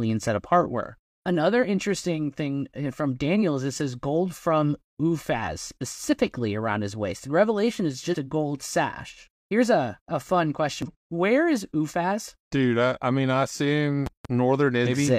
and set apart were. Another interesting thing eh, from Daniel is it says gold from Uphaz, specifically around his waist. And Revelation is just a gold sash. Here's a, a fun question Where is Uphaz? Dude, I, I mean, I assume northern maybe?